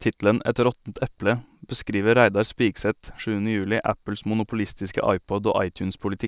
tittelen "Et råttent eple" beskriver Reidar Spigseth sjuende juli Apples monopolistiske iPod- og iTunes-politikk.